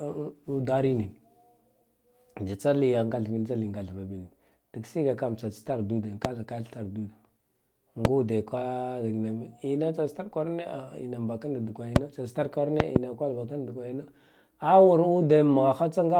uderena yi tsa li gathrin ko li gathva bin biya digsiga kan tsa tsi tsar da ude katha katha itar dude ngo de ka man ina tsatsi tar kwarane ina ba kanda dugwaya na tsa tsi tar kwarane nga ina bakanda dugwaya na a wur ude mugha hatsa ngaha